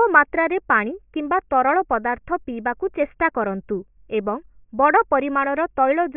ମାତ୍ରାରେ ପାଣି କିମ୍ବା ତରଳ ପଦାର୍ଥ ପିଇବାକୁ ଚେଷ୍ଟା କରନ୍ତୁ ଏବଂ ବଡ଼ ପରିମାଣର ତୈଳଯୁକ୍ତ